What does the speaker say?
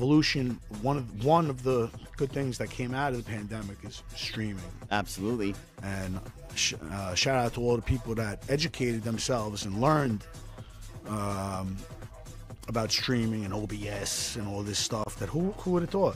evolution one of one of the good things that came out of the pandemic is streaming absolutely and sh- uh, shout out to all the people that educated themselves and learned um, about streaming and OBS and all this stuff that who who would have thought?